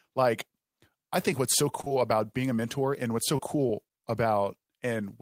like i think what's so cool about being a mentor and what's so cool about and